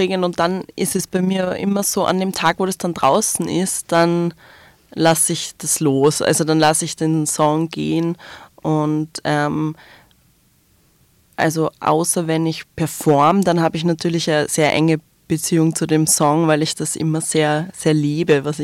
und dann ist es bei mir immer so, an dem Tag, wo das dann draußen ist, dann lasse ich das los. Also dann lasse ich den Song gehen und ähm, also außer wenn ich perform, dann habe ich natürlich eine sehr enge Beziehung zu dem Song, weil ich das immer sehr, sehr liebe, was